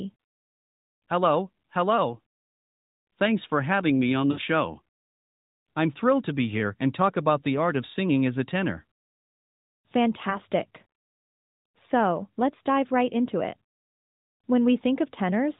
Hello, hello. Thanks for having me on the show. I'm thrilled to be here and talk about the art of singing as a tenor. Fantastic. So, let's dive right into it. When we think of tenors,